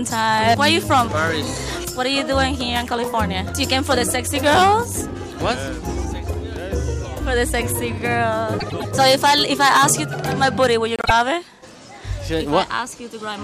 times. Where are you from? Paris. What are you doing here in California? You came for the sexy girls? What? For the sexy girls. So if I if I ask you to grab my booty, will you grab it? if what? I ask you to grab